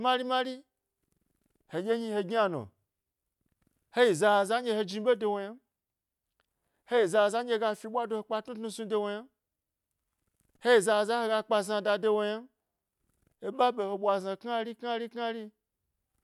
mari mari heɗye nyi he gyna no hayi zaza nɗye ha jni ɓe de wo ynam, heyi zaza nɗye heya fi ɓwa do he kpa tnu tnu snu de wo yna m, hayi zaza nɗye hega kpa zna da de wo ynam, e ɓa ɓe he ɓwa zna knari knari,